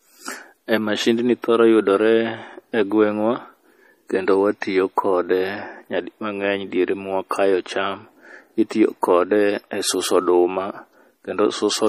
E masindni thoro yudore e gweng'wa kendo watiyo kode nadi mang'eny diere mwakayo cham. Itiyo kode e suso oduma kendo osuso